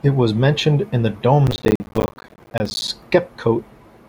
It was mentioned in the Domesday Book as "Scepecote".